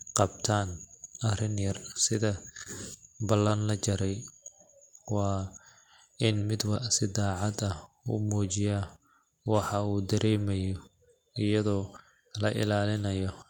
qabtaan arrin yar sida ballan la jabiyay, waa in mid walba si daacad ah u muujiyo waxa uu dareemayo iyadoo la ilaalinayo